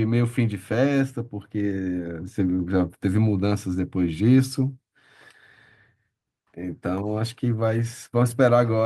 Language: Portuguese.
meio fim de festa, porque você viu, já teve mudanças depois disso. Então, acho que vai, vamos esperar